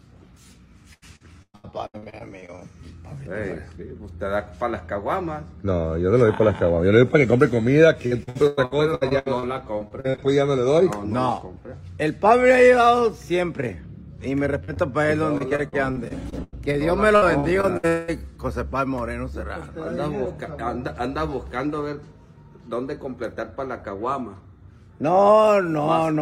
Ah, para mi amigo. ¿Usted pues, da para las caguamas? No, yo no le doy para las caguamas. Yo le doy para que compre comida, que él compre otra cosa. ya no, la compra. Después ya no le doy. No, no. El Pablo ha llegado siempre. Y me respeto para él donde quiera que ande. Que Dios me lo bendiga donde ande José Pablo Moreno Serrano. Anda, buscando anda, buscando ver dónde completar para la caguama. No, no, no,